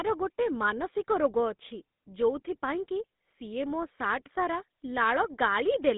ଗୋଟେ ମାନସିକ ରୋଗ ଅଛି, ଯୋଉଥିପାଇଁକି ସିଏ ମୋ ସାର୍ଟ ସାରା ଲାଳ ଗାଳିଦେଲା